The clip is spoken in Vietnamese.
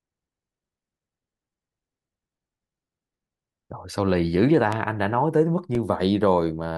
rồi sao lì dữ vậy ta anh đã nói tới mức như vậy rồi mà